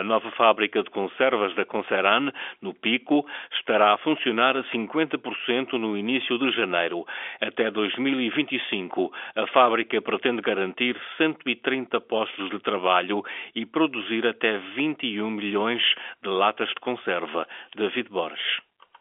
nova fábrica de conservas da Conceran, no Pico, estará a funcionar a 50% no início de janeiro. Até 2025, a fábrica pretende garantir 130 postos de trabalho e produzir até 21 milhões de latas de conserva. David Borges.